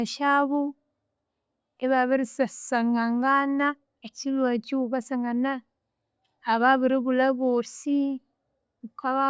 syabu, ibabirisasangangana, ekyiru ekyu wukasangana ababiribulha abosi wukababana